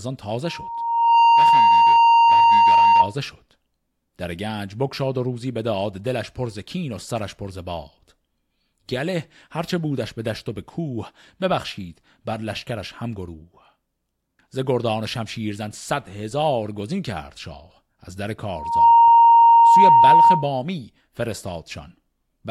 از آن تازه شد بخندید و بر دیگر اندازه شد در گنج بکشاد و روزی بداد دلش پرز کین و سرش پرز باد گله هرچه بودش به دشت و به کوه ببخشید بر لشکرش هم گروه ز گردان شمشیر زن صد هزار گزین کرد شاه از در کارزار سوی بلخ بامی فرستادشان